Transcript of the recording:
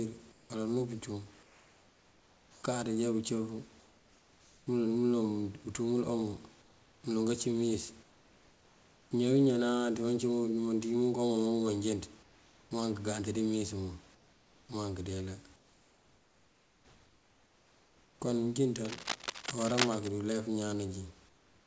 uwala unú bucum, bakáaţ já bucëf muloŋ muloŋ kací mëyës këñaw iñanáa ţí mukoo ngun ejënţ këmaŋ keganti ţí mëyës mun, këmaŋ këndeela. Kon bëjënţal awará ţí ulef ñaan najín